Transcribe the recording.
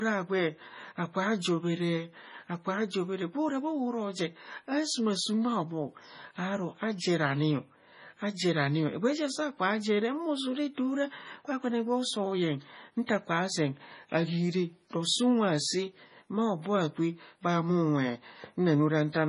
aagwe akubha jo bheree akubha jobheree gwo rạạ bha ohora hojer asuma asum bhaoboo aro ajera nio ajera nio egbee ja saa kubha jere moso ra tạạ ora gwagwa gwe osoo yeng nta kubha zeng ahiire rose unwe aasa bha obho aakwe bha muu nwe nene ora ta